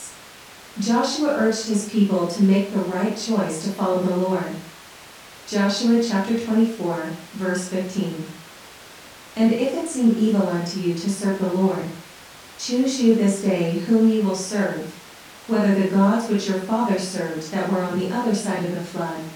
Joshua urged his people to make the right choice to follow the Lord. Joshua chapter 24, verse 15. And if it seem evil unto you to serve the Lord, choose you this day whom ye will serve, whether the gods which your fathers served that were on the other side of the flood,